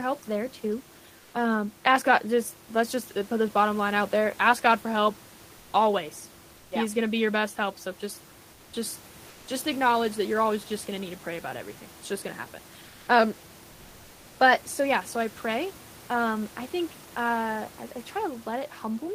help there too. Um, ask God, just let's just uh, put this bottom line out there. Ask God for help always. Yeah. He's gonna be your best help. So just, just, just acknowledge that you're always just gonna need to pray about everything. It's just gonna happen. Um, but so yeah, so I pray um, I think uh, I, I try to let it humble me,